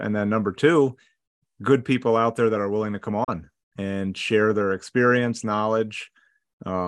And then number two, good people out there that are willing to come on and share their experience, knowledge. Um,